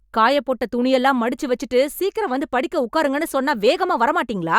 காயப்போட்ட துணியெல்லாம் மடிச்சு வெச்சுட்டு, சீக்கிரம் வந்து படிக்க உக்காருங்கன்னு சொன்னா வேகமா வரமாட்டீங்களா...